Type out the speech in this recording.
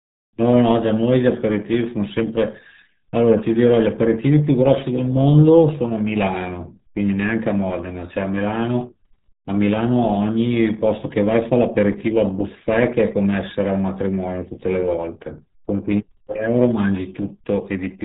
No, no, da noi gli aperitivi sono sempre... Allora, ti dirò, gli aperitivi più grossi del mondo sono a Milano, quindi neanche a Modena, cioè a Milano, a Milano ogni posto che vai fa l'aperitivo a buffet, che è come essere a un matrimonio tutte le volte. Con 15 euro mangi tutto e di